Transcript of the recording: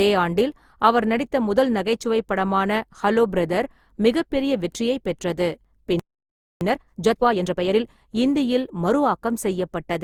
ஆண்டில், அவர் நடித்த முதல் நகைச்சுவைப் படமான ஹலோ பிரதர் மிகப்பெரிய வெற்றியைப் பெற்றது. பின்னர், ஜத்வா என்ற பெயரில் இந்தியில் மறு ஆக்கம் செய்யப்பட்டது.